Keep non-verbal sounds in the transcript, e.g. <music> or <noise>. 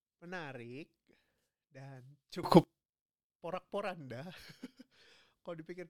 menarik dan cukup porak-poranda. <laughs> Kalau